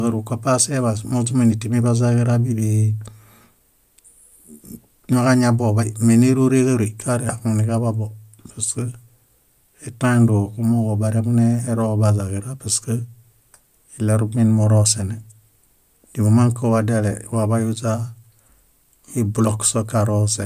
káruy kupaseḃaan moźuinitimi bazaġira bíḃi ñoġañaḃoḃay me nérureġaruy karehaŋuniġaḃabo paske etãe dóo kumooġo baremunero bazaġira paske iɭerumin murosene dumomãk wadelewaḃayuźa iblok sokarose